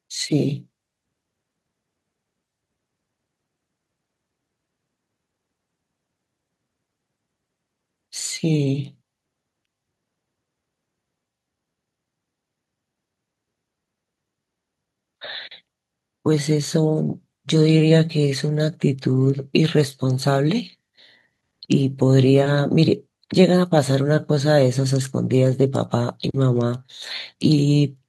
sí, sí, pues eso yo diría que es una actitud irresponsable Y podría, mire, llegan a pasar una cosa de esas a escondidas de papá y mamá y